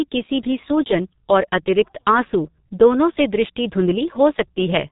किसी भी सूजन और अतिरिक्त आँसू, दोनों से दृष्टि धुंधली हो सकती है।